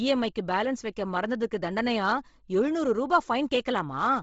இஎம்ஐக்கு balance வெக்க மறந்துதுக்கு தண்டனையா ஏழுநூறு ரூபா பைன் கேக்கலாமா?